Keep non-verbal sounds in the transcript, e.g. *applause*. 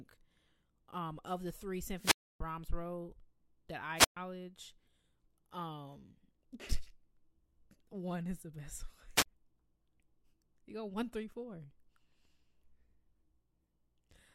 um, of the three symphonies Brahms wrote that I acknowledge, um, *laughs* one is the best *laughs* one. You go one, three, four.